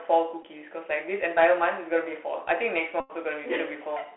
fall cookies cause like this entire month is gonna to fall I think next month also is gonna be still be fall